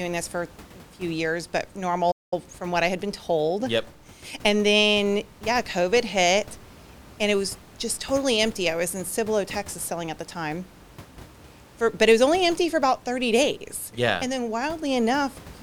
doing this for few years, but normal from what I had been told. Yep. And then, yeah, COVID hit and it was just totally empty. I was in Cibolo, Texas selling at the time. For, but it was only empty for about 30 days. Yeah. And then wildly enough,